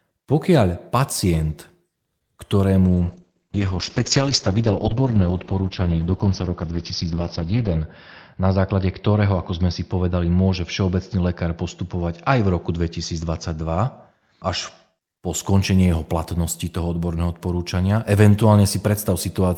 pokiaľ pacient, ktorému jeho špecialista vydal odborné odporúčanie do konca roka 2021, na základe ktorého, ako sme si povedali, môže všeobecný lekár postupovať aj v roku 2022, až v po skončení jeho platnosti toho odborného odporúčania. Eventuálne si predstav situáciu,